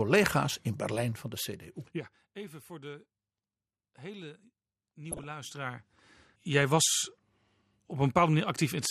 collega's in Berlijn van de CDU. Ja, even voor de hele nieuwe luisteraar. Jij was op een bepaalde manier actief in het